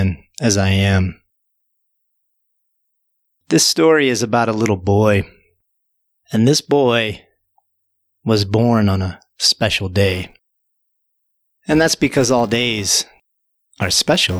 as I am. This story is about a little boy, and this boy was born on a special day. And that's because all days are special,